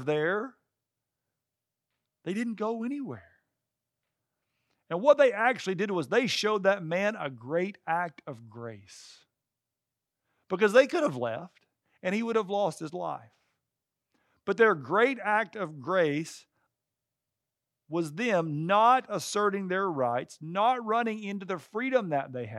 there, they didn't go anywhere. And what they actually did was they showed that man a great act of grace because they could have left and he would have lost his life. But their great act of grace was them not asserting their rights, not running into the freedom that they